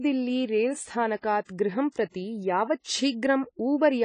नवदिल्ली रेल्स्थानकात् गृहं प्रति यावच्छीघ्रम् ऊबर्